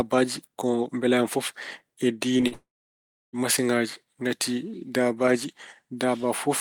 daabaaji ko mbelaami fof e diine masiŋaaji. Ngati daabaaji, daabaa fof